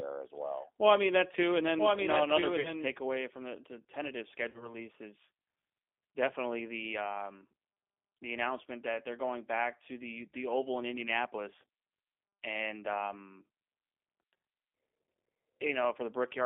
there as well. Well, I mean that too, and then you know another big takeaway from the, the tentative schedule release is definitely the um, the announcement that they're going back to the the oval in Indianapolis, and um, you know for the Brickyard